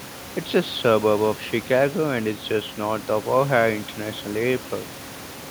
It is a suburb of Chicago and is just north of O'Hare International Airport.